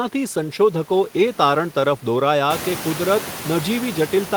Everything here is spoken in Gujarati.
આનાથી સંશોધકો એ તારણ તરફ દોરાયા કે કુદરત નજીવી